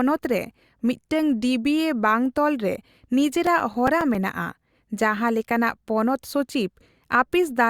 ᱯᱚᱱᱚᱛ ᱨᱮ ᱢᱤᱫᱴᱟᱝ ᱰᱤᱹᱵᱤᱹᱮᱹ ᱵᱟᱝᱛᱚᱞ ᱨᱮ ᱱᱤᱡᱮᱨᱟᱜ ᱦᱚᱨᱟ ᱢᱮᱱᱟᱜᱼᱟ, ᱡᱟᱦᱟᱸ ᱞᱮᱠᱟᱱᱟᱜ ᱯᱚᱱᱚᱛ ᱥᱚᱪᱤᱵ ᱟᱹᱯᱤᱥ